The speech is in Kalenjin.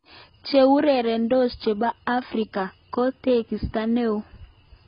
Cheureretos chepo afrika ,ko tekista neo."